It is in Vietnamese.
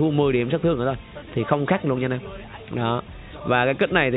thua 10 điểm sát thương nữa thôi thì không khác luôn nha anh em đó và cái kích này